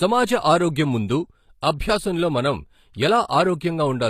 సమాజ ఆరోగ్యం ముందు అభ్యాసంలో మనం ఎలా ఆరోగ్యంగా ఉండాలో